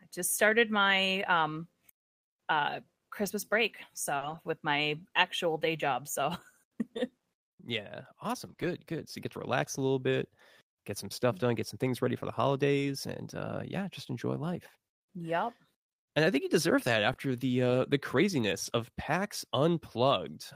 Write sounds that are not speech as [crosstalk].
I just started my um, uh, Christmas break, so with my actual day job. So, [laughs] yeah, awesome. Good, good. So you get to relax a little bit get some stuff done, get some things ready for the holidays, and uh, yeah, just enjoy life. Yep. And I think you deserve that after the uh, the craziness of PAX Unplugged,